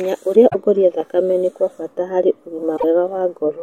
ũrĩa ũngĩtongoria thakame nĩ kwa bata harĩ ũgima mwega wa ngoro.